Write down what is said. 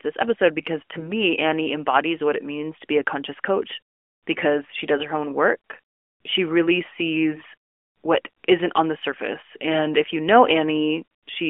this episode, because to me, Annie embodies what it means to be a conscious coach because she does her own work. She really sees what isn't on the surface. And if you know Annie, she